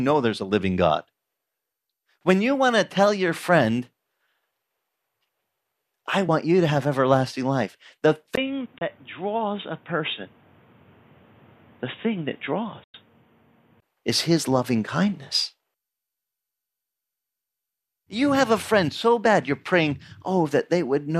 know there's a living God. When you want to tell your friend, I want you to have everlasting life, the thing that draws a person, the thing that draws is his loving kindness. You have a friend so bad you're praying, oh, that they would